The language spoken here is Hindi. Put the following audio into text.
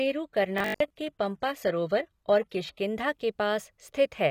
सुमेरु कर्नाटक के पम्पा सरोवर और किष्किंधा के पास स्थित है।